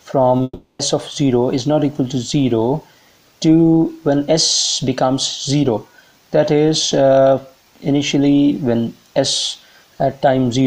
from S of 0 is not equal to 0 to when S becomes 0 that is uh, initially when S at time 0